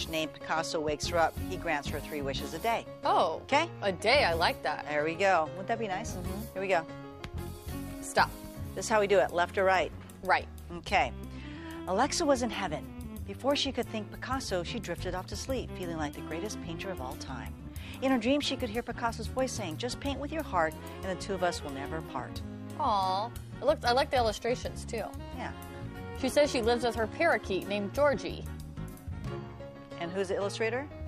named Picasso wakes her up. He grants her three wishes a day. Oh. Okay? A day, I like that. There we go. Wouldn't that be nice? Mm -hmm. Here we go. Stop. This is how we do it, left or right? Right. Okay. Alexa was in heaven. Before she could think Picasso, she drifted off to sleep, feeling like the greatest painter of all time. In her dream, she could hear Picasso's voice saying, just paint with your heart, and the two of us will never part. Aw, it looks. I like the illustrations too. Yeah. She says she lives with her parakeet named Georgie. And who's the illustrator?